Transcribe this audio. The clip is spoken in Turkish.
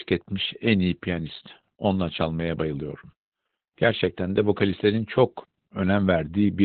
etmiş en iyi piyanist. Onunla çalmaya bayılıyorum. Gerçekten de vokalistlerin çok önem verdiği